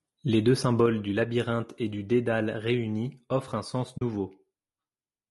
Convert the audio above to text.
Les deux symboles du labyrinthe et du dédale réunis offrent un sens nouveau.